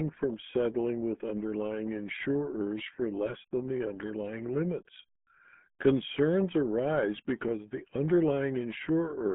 from settling with underlying insurers for less than the underlying limits. Concerns arise because the underlying insurer